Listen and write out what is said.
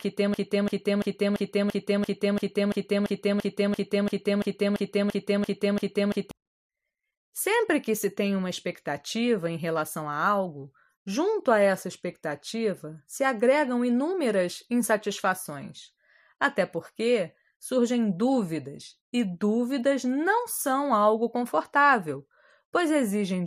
que Sempre que se tem uma expectativa em relação a algo, junto a essa expectativa se agregam inúmeras insatisfações. Até porque surgem dúvidas, e dúvidas não são algo confortável, pois exigem